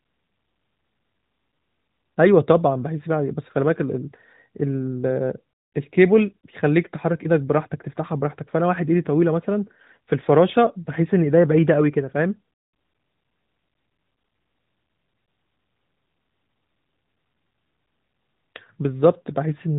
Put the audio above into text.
ايوه طبعا بحس بيها بس خلي بالك ال... ال... ال... الكيبل بيخليك تحرك ايدك براحتك تفتحها براحتك فانا واحد ايدي طويله مثلا في الفراشه بحس ان ايديا بعيده قوي كده فاهم بالظبط بحس ان